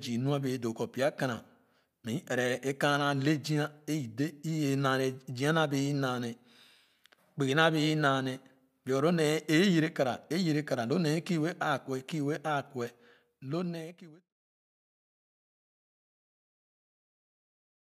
zii nu a bee doo kɔ pya kana me i ere ẽ kana zia ẽ dẽ ẽ ye naa ne zia naa bee naa ne kpugo naa bee onaa nee because lo nee yere kara o yere kana lo nee ẽ kii wee aakue aakue lo nee ẽ kii wee tɔp zoo kii wee tɔp zoo sor waa aara dee o aadee su